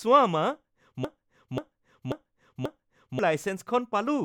চোৱা মা, মোৰ লাইচেন্সখন পালোঁ